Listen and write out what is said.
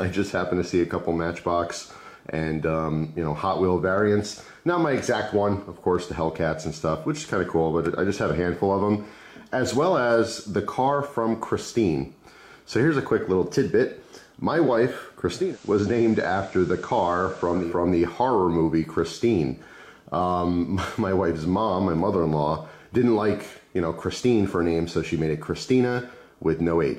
I just happened to see a couple Matchbox and um, you know Hot Wheel variants. Not my exact one, of course, the Hellcats and stuff, which is kind of cool, but I just have a handful of them, as well as the car from Christine. So here's a quick little tidbit. My wife, Christina, was named after the car from the horror movie Christine. Um, my wife's mom, my mother-in-law, didn't like, you know, Christine for a name, so she made it Christina with no